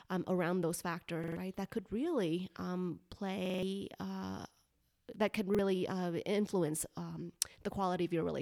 um, around those factors right that could really um, play uh, that could really uh, influence um, the quality of your